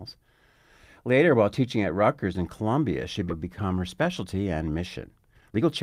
Later, while teaching at Rutgers and Columbia, she would become her specialty and mission legal